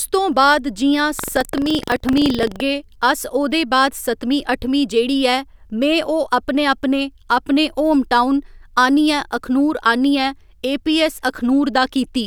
तों बाद जि'यां सत्तमीं अट्ठमीं लग्गे अस ओह्दे बाद सत्तमी अट्ठमीं जेह्ड़ी ऐ में ओह् अपने अपने अपने होम टाऊन आह्न्नियै अखनूर आह्न्नियै एपीऐस्स अखनूर दा कीती।